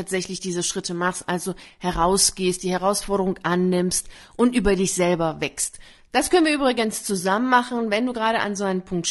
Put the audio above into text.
tatsächlich diese Schritte machst, also herausgehst, die Herausforderung annimmst und über dich selber wächst. Das können wir übrigens zusammen machen, wenn du gerade an so einem Punkt